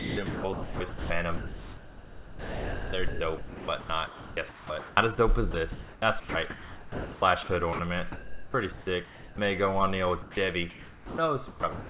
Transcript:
see them Rolls Royce Phantoms. And they're dope and whatnot. But guess what? Not as dope as this. That's right. That's a flash hood ornament. Pretty sick. May go on the old Chevy. knows? Probably